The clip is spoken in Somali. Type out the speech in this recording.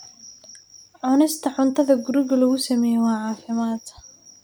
Cunista cuntada guriga lagu sameeyo waa caafimaad.